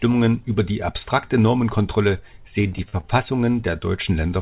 Bestimmungen über die abstrakte Normenkontrolle sehen die Verfassungen der deutschen Länder